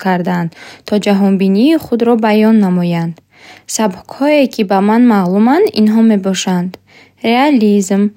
кардаанд, то ҷаҳонбинии худро баён намоянд. Сабкҳое ки ба ман маълуманд инҳо мебошанд: реализм,